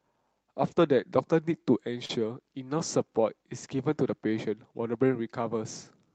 after that doctor need to ensure enough support is given to the patient while the brain recovers